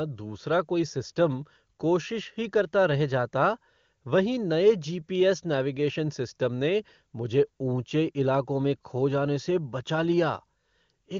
दूसरा कोई सिस्टम कोशिश ही करता रह जाता, वहीं नए जी.पी. एस. नेविगेशन सिस्टम ने मुझे ऊंचे इलाकों में खो जाने से बचा लिया।